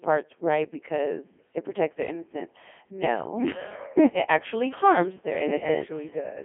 parts right because it protects their innocence. No, it actually harms their innocence. It actually does.